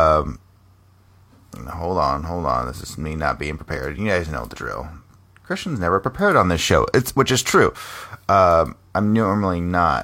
Um, hold on, hold on. This is me not being prepared. You guys know the drill. Christian's never prepared on this show, it's, which is true. Um, I'm normally not.